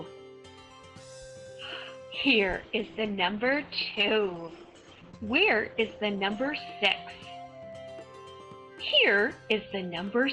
Here is the number 2. Where is the number 6? Here is the number